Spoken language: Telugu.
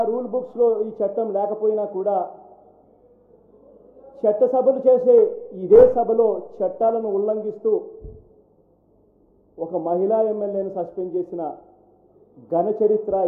రూల్ బుక్స్లో ఈ చట్టం లేకపోయినా కూడా చట్ట సభలు చేసే ఇదే సభలో చట్టాలను ఉల్లంఘిస్తూ ఒక మహిళా ఎమ్మెల్యేను సస్పెండ్ చేసిన ఘన చరిత్ర